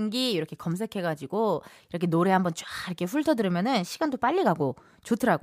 이렇게 검색해가지고 이렇게 노래 한번 쫙 이렇게 훑어들으면은 시간도 빨리 가고 좋더라고요.